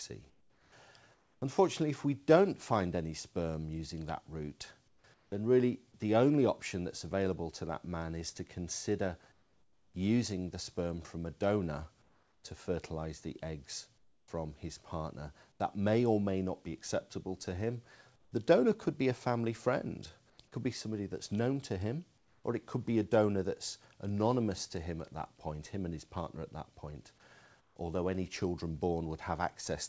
Unfortunately, if we don't find any sperm using that route, then really the only option that's available to that man is to consider using the sperm from a donor to fertilise the eggs from his partner. That may or may not be acceptable to him. The donor could be a family friend. It could be somebody that's known to him or it could be a donor that's anonymous to him at that point, him and his partner at that point, although any children born would have access